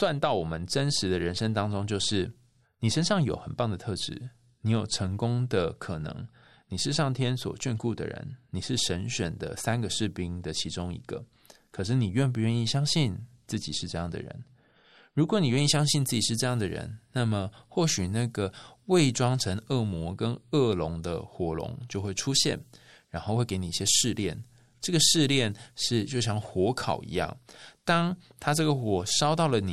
算到我们真实的人生当中，就是你身上有很棒的特质，你有成功的可能。你是上天所眷顾的人，你是神选的三个士兵的其中一个。可是你愿不愿意相信自己是这样的人？如果你愿意相信自己是这样的人，那么或许那个伪装成恶魔跟恶龙的火龙就会出现，然后会给你一些试炼。这个试炼是就像火烤一样，当它这个火烧到了